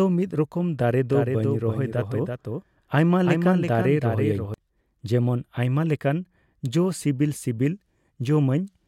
ᱢᱤᱫ ᱨᱚᱠᱚᱢ ᱫᱟᱨᱮ ᱫᱚ ᱵᱟᱹᱧ ᱨᱚᱦᱚᱭ ᱫᱟᱛᱚ, ᱟᱭᱢᱟ ᱞᱮᱠᱟᱱ ᱫᱟᱨᱮ ᱨᱚᱦᱚᱭᱟᱹᱧ ᱾ ᱡᱮᱢᱚᱱ ᱟᱭᱢᱟ ᱞᱮᱠᱟᱱ ᱡᱚ ᱥᱤᱵᱤᱞᱼᱥᱤᱵᱤᱞ ᱡᱚᱢᱟᱹᱧ,